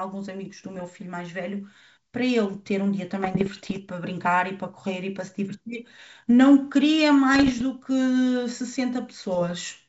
alguns amigos do meu filho mais velho para ele ter um dia também divertido para brincar e para correr e para se divertir. Não queria mais do que 60 pessoas.